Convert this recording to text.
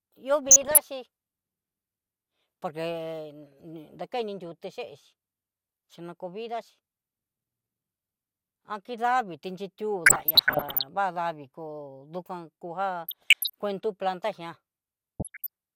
ihó vidna xhi por que, dakendi yutichechi xhino ko vida xhi, nakidavii tinichiu daña já va'a davii koo dojan cuentp planta ñá.